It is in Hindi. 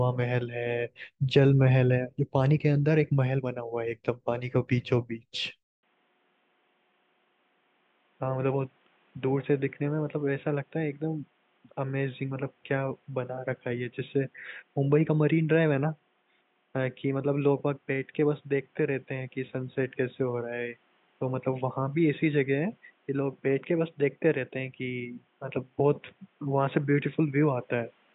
हवा महल है जल महल है जो पानी के अंदर एक महल बना हुआ है एकदम पानी के बीचों बीच हाँ मतलब वो दूर से दिखने में मतलब ऐसा लगता है एकदम अमेजिंग मतलब क्या बना रखा है ये जैसे मुंबई का मरीन ड्राइव है ना अ, कि मतलब लोग वहाँ बैठ के बस देखते रहते हैं कि सनसेट कैसे हो रहा है तो मतलब वहाँ भी ऐसी जगह है कि लोग बैठ के बस देखते रहते हैं कि मतलब बहुत वहाँ से ब्यूटीफुल व्यू आता है